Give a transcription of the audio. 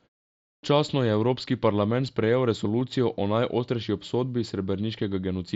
Sočasno je Evropski parlament sprejel resolucijo o najostrejši obsodbi srebreniškega genocida.